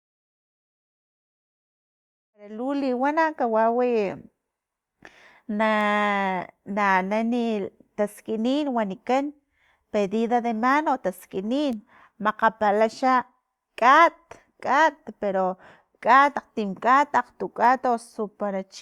tamakgaxtokg pus makgas para lu liwana kawawi na- na- anani taskinin wanikan pedida de mano taskinin makgapala xa kat kat pero kat akgtim kat akgtu kat osu para